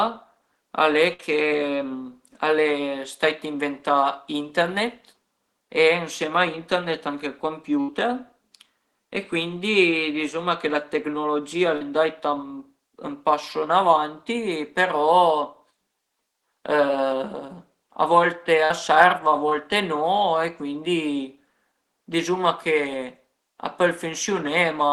al e che al e stait ënventà Internet e ënsema a Internet anche ël computer e cuindi dizuma che la tecnologìa al e andaita ën passo ën avanti però a volte a serv, a volte no e cuindi dizuma che a pöl fünsiuné, ma